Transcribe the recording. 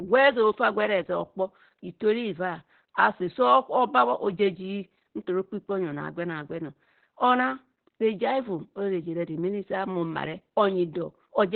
gwe ezeb. Ofa, gwera hezeb hokpo. Ito ira hina. Asi sa obabho. Oja- ji nta ora okpe ikpe. Onyi ọnọọ agwen a- gwen. Onang reje a hivun. Ora reje rademe sa. Ame omare onyi do. Gwe oja